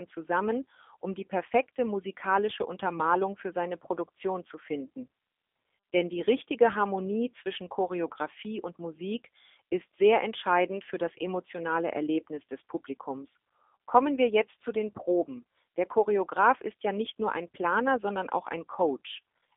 zusammen, um die perfekte musikalische Untermalung für seine Produktion zu finden. Denn die richtige Harmonie zwischen Choreografie und Musik ist sehr entscheidend für das emotionale Erlebnis des Publikums. Kommen wir jetzt zu den Proben. Der Choreograf ist ja nicht nur ein Planer, sondern auch ein Coach.